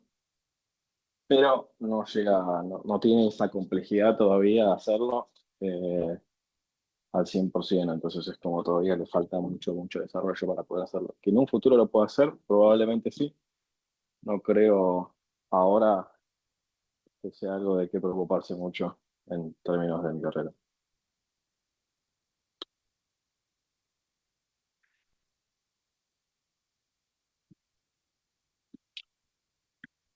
pero no llega, no, no tiene esa complejidad todavía de hacerlo eh, al 100%, entonces es como todavía le falta mucho, mucho desarrollo para poder hacerlo. Que en un futuro lo pueda hacer, probablemente sí, no creo ahora que sea algo de qué preocuparse mucho en términos de mi carrera.